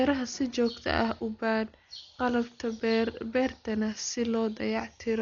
Beeruhu si joogto ah u baadh qalabka beerta si loo dayactiro.